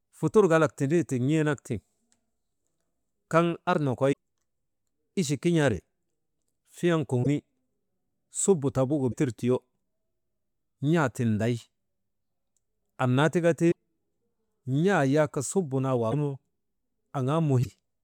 fiyan koŋoni suba tabugu beetir tiyoonaa tiday annaa tika ti n̰aa yak subu naa waagunu aŋaa muhimti